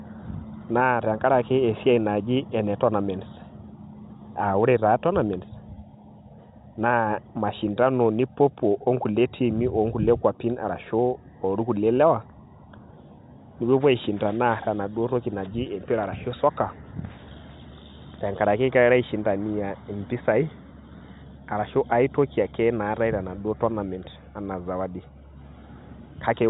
naa tenkaraki esiai naji ene tournaments. Ah ore taa tournaments, naa mashindano nipuopuo onkulie tiimi onkulie kwapin arashu orkulie lewa, nipuopuo aishindana aar enaduo toki naji empira arashu soccer, tenkaraki girara aishindania impisai, arashu aitoki ake naatae tenaduo tournament ,enaa zawadi. Kake